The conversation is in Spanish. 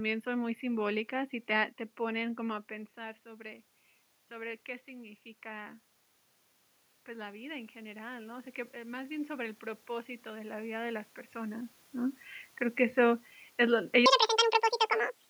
también son muy simbólicas y te, te ponen como a pensar sobre, sobre qué significa pues la vida en general, ¿no? O sea, que eh, más bien sobre el propósito de la vida de las personas, ¿no? Creo que eso es lo- ellos representan un propósito como